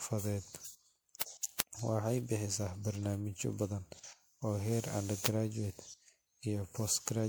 Waxay bixisaa barnaamijyo badan oo heer undergraduate iyo postgraduate